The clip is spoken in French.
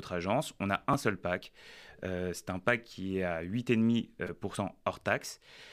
d'autres agences, on a un seul pack. c'est un pack qui est à 8,5% hors taxe,